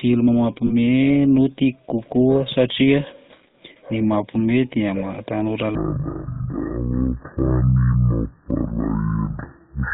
film mampihomehy no tiako kokoa satria mampihomehy dia maha tanora lalandava fa ny mampalahelo kosa